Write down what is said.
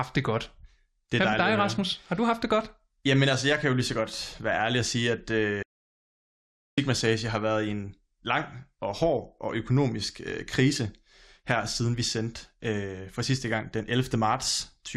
haft det godt. Det er dejligt, dig, Rasmus? Har du haft det godt? Jamen altså, jeg kan jo lige så godt være ærlig og sige, at øh, musikmassage har været i en lang og hård og økonomisk øh, krise her, siden vi sendte øh, for sidste gang den 11. marts